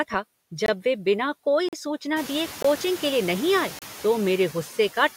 था, जब वे बिना कोई सूचना दिए कोचिंग के लिए नहीं आए तो मेरे गुस्से का